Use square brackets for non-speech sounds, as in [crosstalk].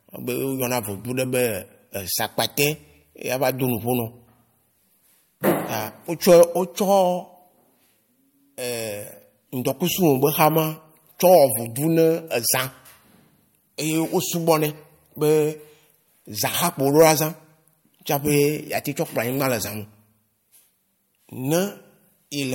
obe o yɔna vodzu ɖe be [hesitation] sakpatɛ, ye ava donuƒo nɔo. [noise] tsa otsɔ-otsɔ [hesitation] ŋdɔkusumɛ be xa ma tsɔ wɔ vodzu ne ezã. Eye o subɔnɛ be zãxa ko o ɖo la zã tsaƒe a teŋ tsɔ kplɔ anyigbã le zãme. Ne ele